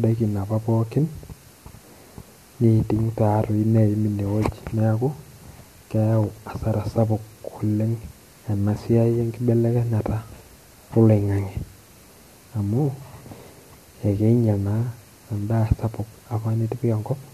daikin apa pookin neiting' taadoii neim ineweji neeku, keyau hasara sapuk ena siai enkibelekenyata oloing'ang'e amuu eikenyal naa edaa sapuk apa nitipika enkop